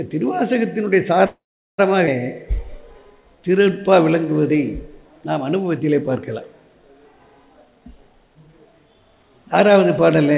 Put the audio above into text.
திருவாசகத்தினுடைய சாரமாகவே திருப்பா விளங்குவதை நாம் அனுபவத்திலே பார்க்கலாம் ஆறாவது பாடலை